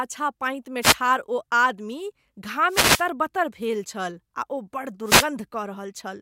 पाछाँ पाँति मे ठाढ़ ओ आदमी घामे तरबतर भेल छल आ ओ बड़ दुर्गन्ध कऽ रहल छल।